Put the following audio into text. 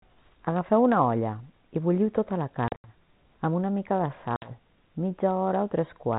Agafeu una olla i bulliu tota la carn, amb una mica de sal, mitja hora o tres